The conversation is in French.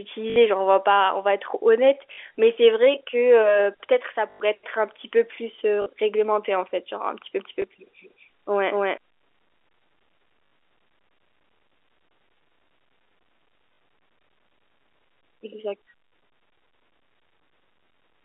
l'utiliser. Genre, on va pas, on va être honnête. Mais c'est vrai que euh, peut-être ça pourrait être un petit peu plus euh, réglementé, en fait. Genre, un petit peu plus. Ouais, exactement.